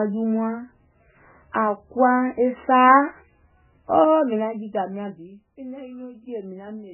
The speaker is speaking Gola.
juumuaŋ, à kuwa e saa, o o mìŋ naŋ jìkà miàŋ bi, mìŋ naiŋ nɔŋ jè mìŋ naŋ ɓèmè